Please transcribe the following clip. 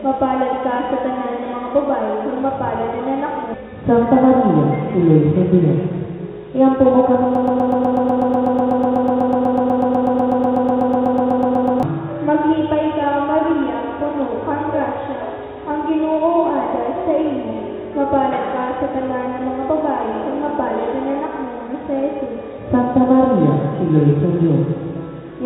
Mapalad ka sa tanan ng mga babae kung mapalad ang anak Santa Maria, Iloy sa Diyos, iyan po mo kami Ah. Maglipay ka, Maria, puno kang grasya. Ang ginoo sa inyo. Mabalag ka sa tanan ng mga babae at mabalag ang anak mo na sa Jesus. Santa Maria, Iloy sa Diyos.